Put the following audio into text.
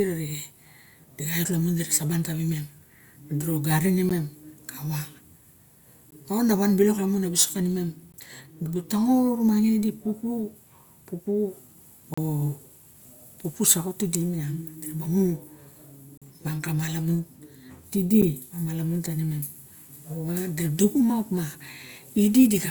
taxisikit naxaiot lamu dira saban tavimem diro garin e nem kava o nava balok lamun ka visok kimem dibu tango romangain idi pupu o pupu saxot tidi miang ka malamun tidi ma malamun mem moxova di, duxuma baling ma idi di